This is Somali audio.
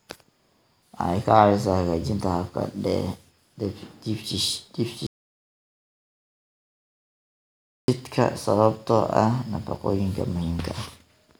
Waxay ka caawisaa hagaajinta habka dheefshiidka sababtoo ah nafaqooyinka muhiimka ah.